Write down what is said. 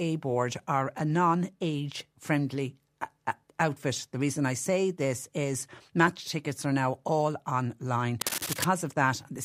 board are a non age friendly outfit. The reason I say this is match tickets are now all online. Because of that, this